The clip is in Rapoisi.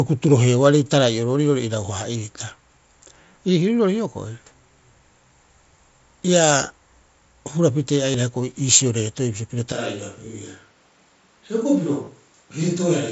rukutu roheoare tarai'oroeri roo'ore irau- haa'ita. Ii hiruroo hioko'i ia hura pitee aira hioko'i iisio reetoiiu bisio piro tarai'orapiuia. Hioko'i piro hiritoehara